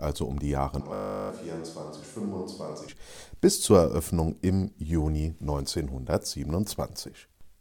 also um die Jahre 1924, 25 bis zur Eröffnung im Juni 1927.